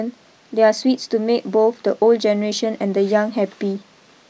there are sweets to make both the old generation and the young happy